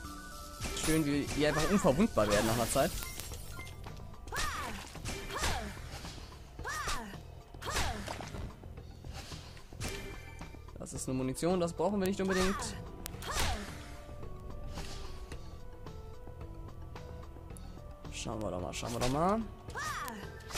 schön, wie die einfach unverwundbar werden nach einer Zeit. Das ist eine Munition, das brauchen wir nicht unbedingt. Schauen wir doch mal, schauen wir doch mal.